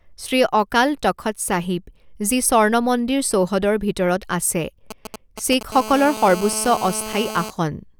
শ্ৰী অকাল তখত চাহিব, যি স্বৰ্ণ মন্দিৰ চৌহদৰ ভিতৰত আছে, শিখসকলৰ সৰ্বোচ্চ অস্থায়ী আসন।